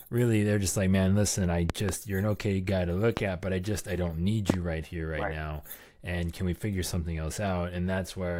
really they're just like, man, listen, I just you're an okay guy to look at, but I just I don't need you right here right, right. now. And can we figure something else out? And that's where